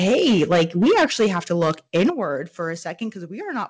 hey, like we actually have to look inward for a second because we are not